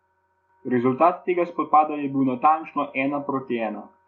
Rezultat tega spopada je bil natančno ena proti ena.